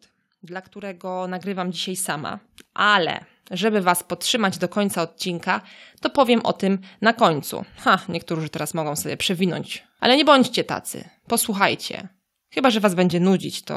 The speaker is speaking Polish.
dla którego nagrywam dzisiaj sama, ale żeby Was podtrzymać do końca odcinka, to powiem o tym na końcu. Ha, niektórzy teraz mogą sobie przewinąć, ale nie bądźcie tacy, posłuchajcie. Chyba, że Was będzie nudzić,